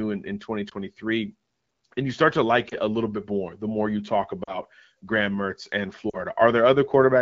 in, in 2023. And you start to like it a little bit more the more you talk about Graham Mertz and Florida. Are there other quarterbacks